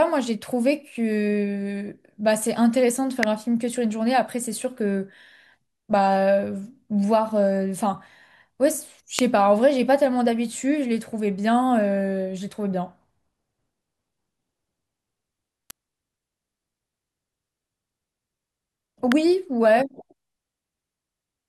moi j'ai trouvé que bah, c'est intéressant de faire un film que sur une journée. Après, c'est sûr que bah voir, euh, enfin, ouais, c- je sais pas. En vrai, j'ai pas tellement d'habitude. Je l'ai trouvé bien, euh, je l'ai trouvé bien. Oui, ouais.